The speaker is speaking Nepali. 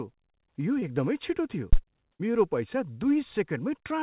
यो एकदमै छिटो थियो। मेरो पैसा दुई सेकेन्डमै